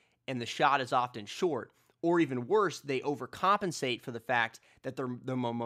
and the shot is often short or even worse, they overcompensate for the fact that their their, momo-